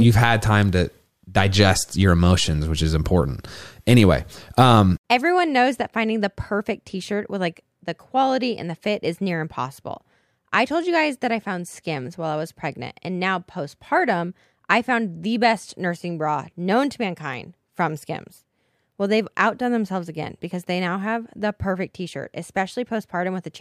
-hmm. you've had time to digest your emotions, which is important. Anyway, um, everyone knows that finding the perfect t shirt with like the quality and the fit is near impossible. I told you guys that I found Skims while I was pregnant, and now postpartum, I found the best nursing bra known to mankind from Skims. Well, they've outdone themselves again because they now have the perfect t shirt, especially postpartum with a